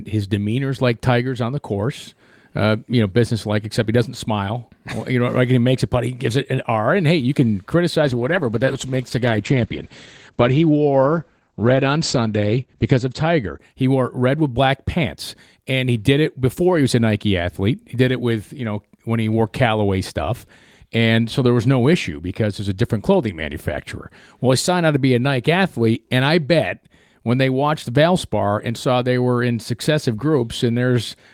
his demeanor's like Tiger's on the course uh, you know, business-like, except he doesn't smile. Well, you know, like he makes a putt, he gives it an R, and hey, you can criticize or whatever, but that's what makes the guy a champion. But he wore red on Sunday because of Tiger. He wore red with black pants, and he did it before he was a Nike athlete. He did it with you know when he wore Callaway stuff. And so there was no issue because there's a different clothing manufacturer. Well, he signed out to be a Nike athlete, and I bet when they watched Valspar and saw they were in successive groups, and there's